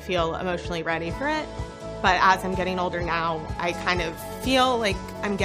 feel emotionally ready for it. But as I'm getting older now, I kind of feel like I'm